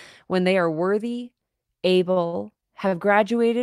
when they are worthy, able, have graduated